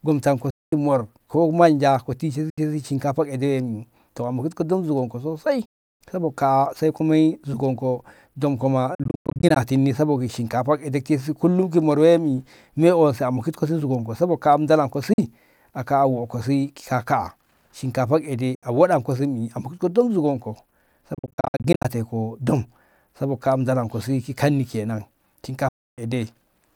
gomtan ko mor ko manja sai ka zali tishe si shinkafa ki ede to a mokin ko dom zugon ko sosai sabo kaa'a sai ka moi zugon ko dom ko ma ginatinni saboda shinkafa ki ede si kullum ki mor wammi ka tishe a mokin ko dom zugon ko sabo kaa'a a ginateko dom sabo kaa'a mu dolonko si ki kanni kenan shinkafa ede